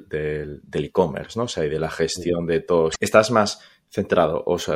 e-commerce, ¿no? O sea, y de la gestión de todos estás más centrado,